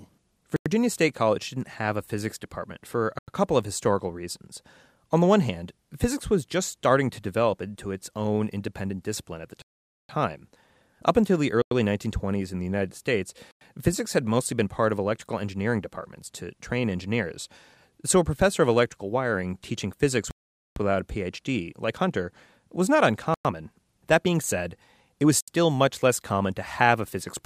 Virginia State College didn't have a physics department for a couple of historical reasons. On the one hand, physics was just starting to develop into its own independent discipline at the time. Up until the early 1920s in the United States, physics had mostly been part of electrical engineering departments to train engineers. So a professor of electrical wiring teaching physics without a PhD, like Hunter, was not uncommon. That being said, it was still much less common to have a physics